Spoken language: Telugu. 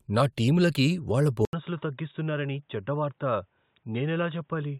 నా టీంలకు వాళ్ళ బోనస్లు తగ్గిస్తున్నారని చెడ్డ వార్త నేనెలా చెప్పాలి?